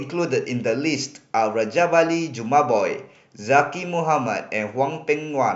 included in the list are Rajabali Jumabhoy Zaqy Mohamad and Hwang Peng Yuan